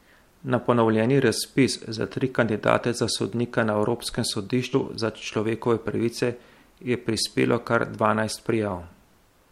Na ponovljeni razpis za tri kandidate za sodnika na evropskem sodišču za človekove pravice je prispelo kar dvanajst prijav.